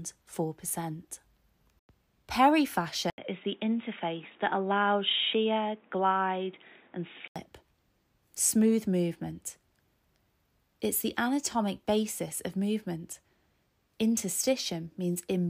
4%. Perifascia is the interface that allows shear, glide, and slip smooth movement. It's the anatomic basis of movement. Interstitium means in